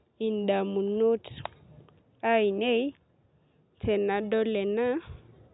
ndamunot ainei tenadol ena